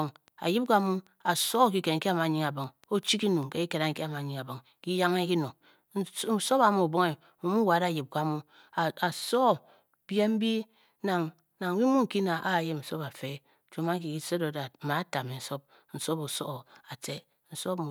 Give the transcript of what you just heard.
a-yip ga muu a-mu. a so o-ki ked, ndi a-mu anyi abung o chi kinung nki kiked anki nki a mu anyi abung kiyange gi nung, Nsob a muu o bonge mu mu wo a-da yib ga muu a-so biem mbii nang, nang gi mu nki nah, aa yib nsob a-fe, chuom ankǐ gi sed o dat meh a a ta meh nsob, nsob o soh a a tce, nsob mu